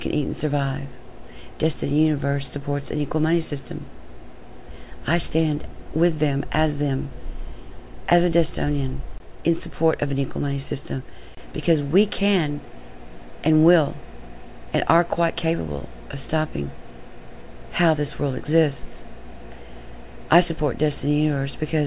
can eat and survive. Desteni Universe supports an equal money system. I stand with them as them, as a Destonian, in support of an equal money system because we can and will and are quite capable of stopping how this world exists. I support Desteni Universe because